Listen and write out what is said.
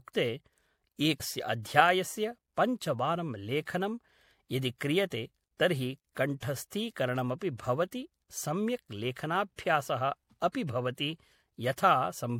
इत्युक्ते एकस्य अध्यायस्य पञ्चवारं लेखनं यदि क्रियते तर्हि कण्ठस्थीकरणमपि भवति सम्यक् लेखनाभ्यासः अपि भवति यथा